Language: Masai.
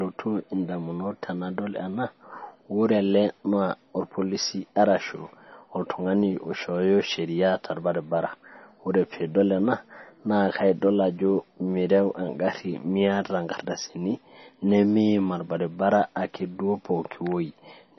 nalotu indamunot tenadol ena wore ele naa orpolisi arashu oltung'ani oishoyo sheria torbaribara ore pidol ena naa kaidol ajjo mirew engarri miata inkardasini nemim orbaribara ake duo pokiwoi